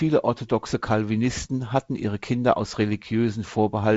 Viele orthodoxe Calvinisten hatten ihre Kinder aus religiösen Vorbehalten